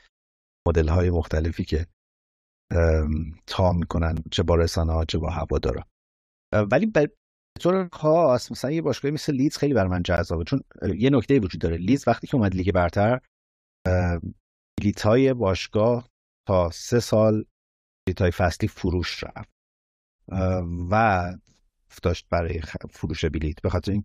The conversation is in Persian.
مدل های مختلفی که تا میکنن چه با رسانه ها چه با هوادارا ولی به طور خاص مثلا یه باشگاهی مثل لیدز خیلی بر من جذابه چون یه نکته وجود داره لیدز وقتی که اومد لیگ برتر بیلیت های باشگاه تا سه سال بیلیت های فصلی فروش رفت و داشت برای فروش بلیت به خاطر اینکه